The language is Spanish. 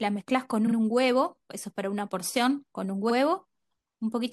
las mezclas con un huevo, eso es para una porción, con un huevo, un poquito